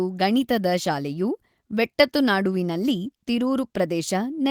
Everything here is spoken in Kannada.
ಗಣಿತದ ಶಾಲೆಯು ವೆಟ್ಟತುನಾಡುವಿನಲ್ಲಿ(ತಿರೂರು ಪ್ರದೇಶ)